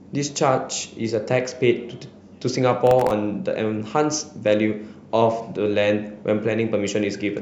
this charge is a tax paid to Singapore on the enhance value of the land when planning permission is given